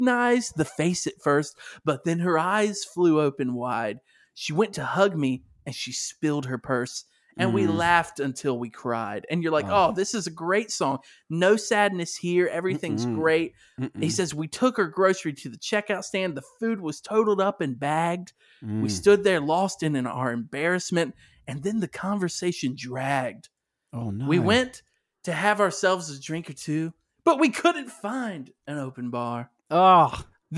recognize the face at first, but then her eyes flew open wide. She went to hug me and she spilled her purse. And mm. we laughed until we cried. And you're like, oh. oh. this is a great song. No sadness here. Everything's Mm-mm. great. Mm-mm. He says, We took her grocery to the checkout stand. The food was totaled up and bagged. Mm. We stood there lost in our embarrassment. And then the conversation dragged. Oh, no. We went to have ourselves a drink or two, but we couldn't find an open bar. Oh.